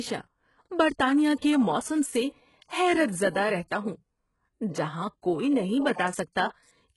برطانیہ کے موسم سے حیرت زدہ رہتا ہوں جہاں کوئی نہیں بتا سکتا